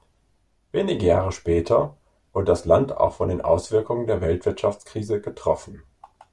Wenige Jahre später wurde das Land auch von den Auswirkungen der Weltwirtschaftskrise getroffen.